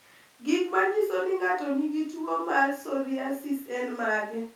Gik manyiso ni ng'ato nigi tuwo mar psoriasis en mage?